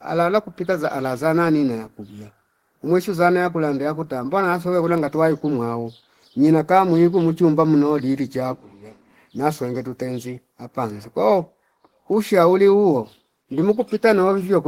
alala kupita za alazana nina yakulia umwisho zana yakulambe yakutambu mbona asowe ula ngatuwai kumwao mnyina ka muwiki muchumba muno lili chakulia na swenge tutenzi apanza ko ushauri huo ndimu kupita nomvyo